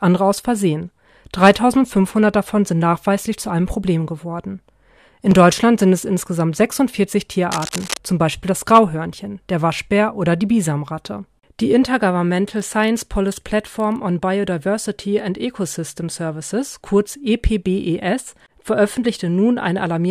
andere aus Versehen. 3.500 davon sind nachweislich zu einem Problem geworden. In Deutschland sind es insgesamt 46 Tierarten, zum Beispiel das Grauhörnchen, der Waschbär oder die Bisamratte. Die Intergovernmental Science Policy Platform on Biodiversity and Ecosystem Services, kurz EPBES, veröffentlichte nun einen